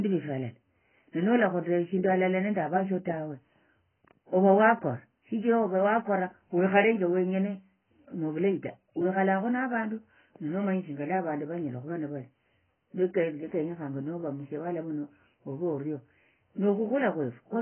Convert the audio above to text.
vyefu halala ne nolakholera eshindu halala nende avashio tawe ova wakora shichira ova wakora wikhalenje wenyene novuleyi ta wikhalakhu navandu ninomanya shinga lwa avandu vanyala okhuva nivali lika likenyekhanga noli mushivala muno ove orio nokhukhula khwefu khwali